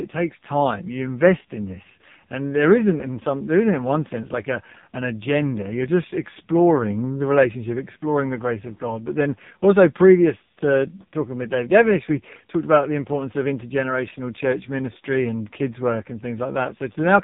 it takes time. You invest in this, and there isn't in some there isn't in one sense like a an agenda. You're just exploring the relationship, exploring the grace of God. But then also previous to talking with David Devenish, we talked about the importance of intergenerational church ministry and kids work and things like that. So to now